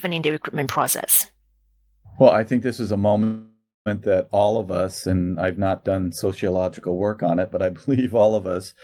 in the recruitment process. Well, I think this is a moment that all of us, and I've not done sociological work on it, but I believe all of us